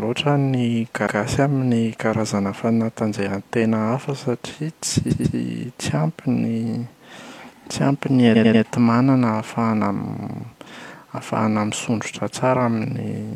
loatra ny gasy amin’ny karazana fanatanjahantena hafa satria tsy tsy ampy ny tsy ampy ny enti-manana ahafahana ahafahana misondrotra tsara amin’ny